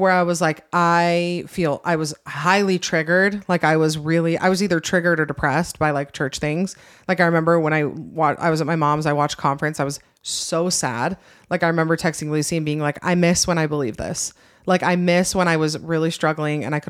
where i was like i feel i was highly triggered like i was really i was either triggered or depressed by like church things like i remember when i wa- i was at my mom's i watched conference i was so sad like i remember texting lucy and being like i miss when i believe this like i miss when i was really struggling and i could